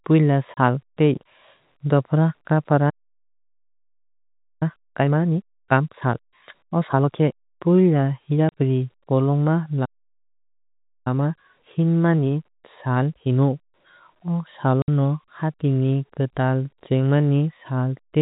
puila sal tei dophra kafra khaimai kaam sal. O sal o khe puila yapri kologma lama himnani sal hino. O sal no hati ni kwtal chengma ni sal tei